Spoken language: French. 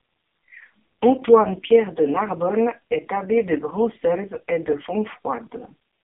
Antoine Pierre de Narbonne est abbé de Grand Selve et de Fontfroide.